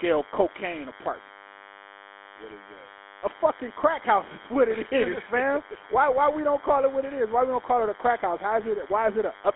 cocaine apartment. What is that? A fucking crack house is what it is, man. Why why we don't call it what it is? Why we don't call it a crack house? How is it why is it an